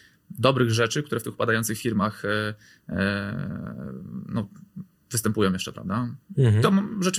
dobrych rzeczy, które w tych upadających firmach no, występują jeszcze, prawda? Mhm. To rzeczywiście